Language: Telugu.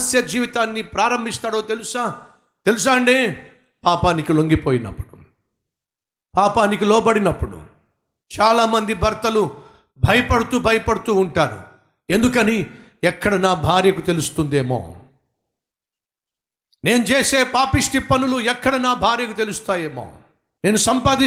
జీవితాన్ని ప్రారంభిస్తాడో తెలుసా తెలుసా అండి పాపానికి లొంగిపోయినప్పుడు పాపానికి లోబడినప్పుడు చాలామంది భర్తలు భయపడుతూ భయపడుతూ ఉంటారు ఎందుకని ఎక్కడ నా భార్యకు తెలుస్తుందేమో నేను చేసే పాపిష్టి పనులు ఎక్కడ నా భార్యకు తెలుస్తాయేమో నేను సంపాదిస్తున్న